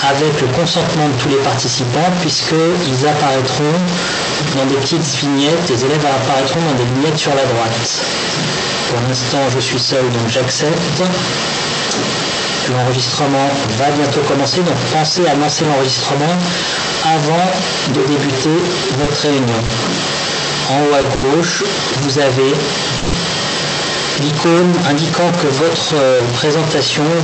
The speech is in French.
avec le consentement de tous les participants puisqu'ils apparaîtront dans des petites vignettes, les élèves apparaîtront dans des vignettes sur la droite. Pour l'instant, je suis seul, donc j'accepte. L'enregistrement va bientôt commencer, donc pensez à lancer l'enregistrement avant de débuter votre réunion. En haut à gauche, vous avez l'icône indiquant que votre euh, présentation,